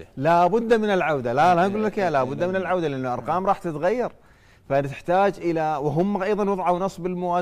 لابد من العوده لا انا اقول لك اياها لابد من العوده لانه الارقام راح تتغير فتحتاج الى وهم ايضا وضعوا نصب الموازنه